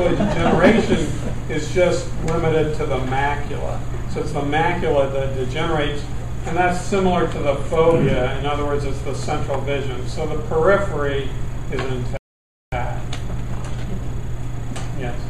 degeneration is just limited to the macula. So it's the macula that degenerates and that's similar to the fovea. In other words, it's the central vision. So the periphery is intact. Yes.